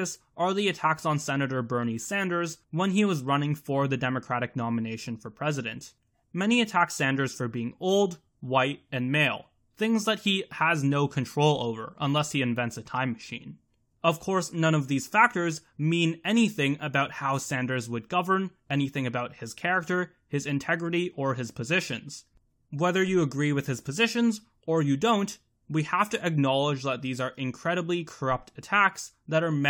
are the attacks on Senator Bernie Sanders when he was running for the Democratic nomination for president. Many attacked Sanders for being old, white, and male, things that he has no control over unless he invents a time machine. Of course, none of these factors mean anything about how Sanders would govern, anything about his character, his integrity, or his positions. Whether you agree with his positions or you don't, we have to acknowledge that these are incredibly corrupt attacks that are meant